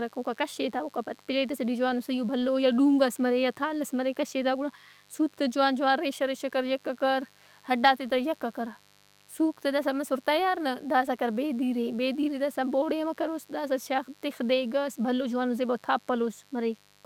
کرک اوکا کشّے تہ اوکا پد۔ پیٹ ئسے جوانو صحیئوبھلو یا ڈونگا س مرے یا تھال ئس مرے کشّے گڑا سُوت تا جوان جوان ریشہ ریشہ کر یکہ کر، ہڈات ئے تا یکہ کر۔ سُوک تا داسا مسر تیار نہ داسا کر بیدیر ئے۔ بیدیر ئے داسا بوڑ ئے امر کروس۔ داساشاغ تِخ دیگ ئس بھلو جوانوزیباؤ تھاپلوس مرے،